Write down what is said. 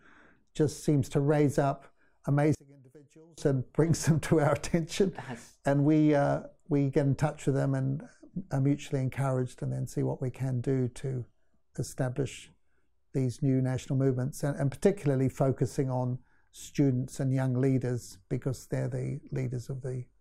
just seems to raise up amazing individuals and brings them to our attention. And we, uh, we get in touch with them, and are mutually encouraged and then see what we can do to establish these new national movements and, and particularly focusing on students and young leaders because they're the leaders of the